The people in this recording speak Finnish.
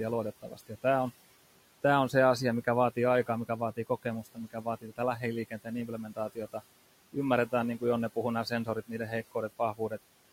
ja luotettavasti. Ja tämä on, tämä on se asia, mikä vaatii aikaa, mikä vaatii kokemusta, mikä vaatii tätä lähiliikenteen implementaatiota. Ymmärretään, niin kuin Jonne puhui, nämä sensorit, niiden heikkoudet, vahvuudet.